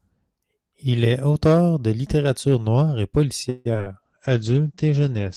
Il est auteur de littératures noire et policière, adulte et jeunesse.